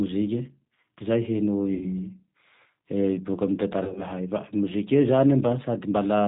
moziky io, toy izay miheno e boky amy tantaranay, mozike zane sady mba la,